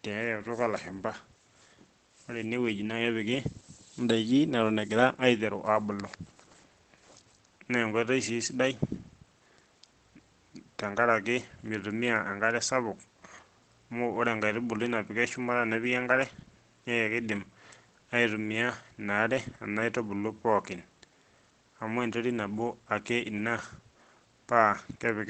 tiay kutuk olashumba , ore enewueji naa kepiki indaiki neton egira aiteru abulu naa enkoitoi sii sidai tenkaraki mitumia enkare sapuk amu ore enkaitubului napiki shumata nepiki enkare naa kidim aitumia inaare nena aitubulu pookin amu enterit nabo ake ina paa kepikitae